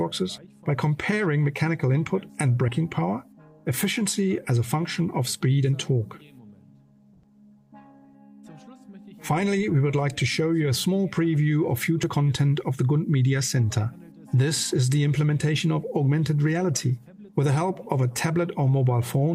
gearboxes by comparing mechanical input and braking power, efficiency as a function of speed and torque. Finally, we would like to show you a small preview of future content of the GUNT Media Center. This is the implementation of augmented reality, with the help of a tablet or mobile phone,